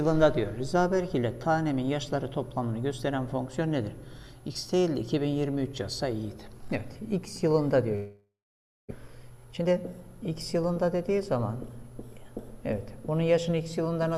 yılında diyor. Rıza Berk ile Tanem'in yaşları toplamını gösteren fonksiyon nedir? X değil 2023 yazsa iyiydi. Evet. X yılında diyor Şimdi x yılında dediği zaman evet bunun yaşını x yılında